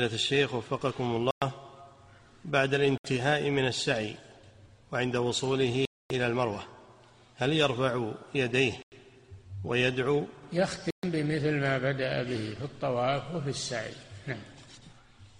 الشيخ وفقكم الله بعد الانتهاء من السعي وعند وصوله إلى المروة هل يرفع يديه ويدعو يختم بمثل ما بدأ به في الطواف وفي السعي نعم